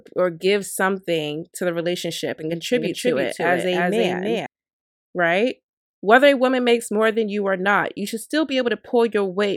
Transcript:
or give something to the relationship and contribute to it as a man, right? Whether a woman makes more than you or not, you should still be able to pull your weight